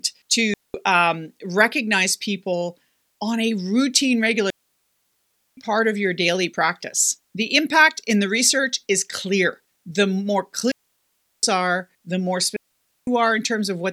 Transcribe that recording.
to um, recognize people on a routine, regular part of your daily practice. The impact in the research is clear. The more clear are, the more specific you are in terms of what